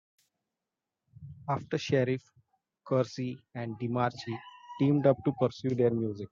After Sheriff, Curci and DeMarchi teamed up to pursue their music.